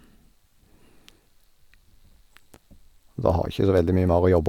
Og da har jeg ikke så veldig mye mer å jobba